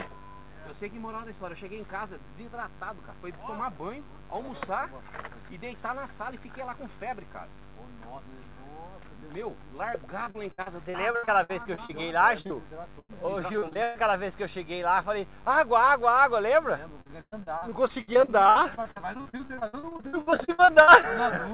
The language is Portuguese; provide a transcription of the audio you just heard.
sei que moral da história. Eu cheguei em casa desidratado, cara. Foi tomar banho, almoçar e deitar na sala e fiquei lá com febre, cara. Nossa, meu, largado lá em casa. Você lembra aquela vez que eu cheguei lá, Gil? Ô Gil, lembra aquela vez que eu cheguei lá e falei, água, água, água, lembra? Não conseguia nem andar. Não conseguia andar. Mas você vai no filtro, não, não, não consigo andar. Na